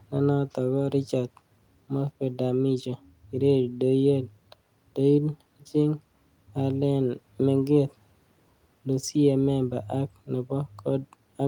ne notok ko Richard Mofe-Damijo, Ireti Doyle Jing, Alenne Menget, Lucie Memba ak